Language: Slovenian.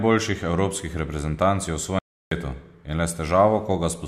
najboljših evropskih reprezentanc je v svojem svetu in le s težavo koga